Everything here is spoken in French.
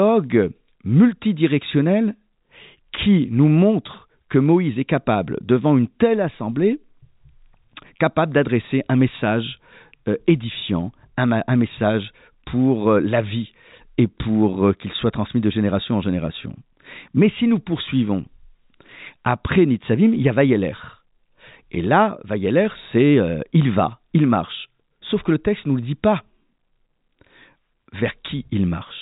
multidirectionnel qui nous montre que Moïse est capable, devant une telle assemblée, capable d'adresser un message euh, édifiant, un, message pour euh, la vie et pour qu'il soit transmis de génération en génération. Mais si nous poursuivons après Nitzavim, il y a Vayeler. Et là, Vayeler, c'est euh, il va, il marche. Sauf que le texte ne nous le dit pas vers qui il marche.